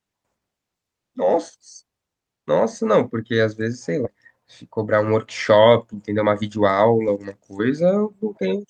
Nossa, nossa, não, porque às vezes, sei lá, se cobrar um workshop, entendeu? Uma videoaula, alguma coisa, não tem outra